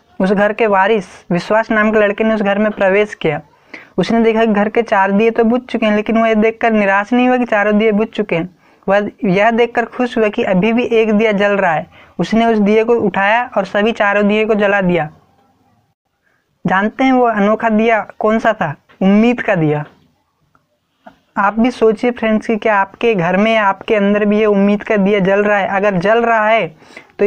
उस घर के वारिस विश्वास नाम के लड़के ने उस घर में प्रवेश किया उसने देखा कि घर के चार दिए तो बुझ चुके हैं लेकिन वह देखकर निराश नहीं हुआ कि चारों दिए बुझ चुके हैं वह यह देखकर खुश हुआ कि अभी भी एक दिया जल रहा है उसने उस दिए को उठाया और सभी चारों दिए को जला दिया जानते हैं वो अनोखा दिया कौन सा था उम्मीद का दिया आप भी सोचिए फ्रेंड्स कि क्या आपके घर में आपके अंदर भी ये उम्मीद का दिया जल रहा है अगर जल रहा है तो